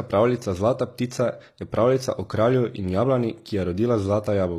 pravljica Zlata ptica je pravljica o kralju in jablani, ki je rodila zlata